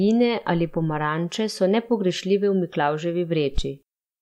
ali pomaranče so nepogrešljive v Miklavževi vreči.